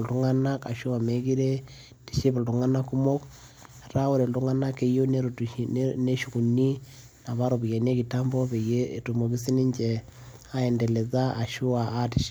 iltunganak ashu aa meekure itiship iltungank kumok. etaa ore iltunganak keyieu neshukuni apa ropiyiai e kitambo peyie etumoki sii ninche aendeleza ashu